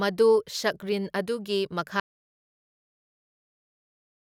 ꯃꯗꯨ ꯁꯛꯔꯤꯟ ꯑꯗꯨꯒꯤ ꯃꯈꯥꯗ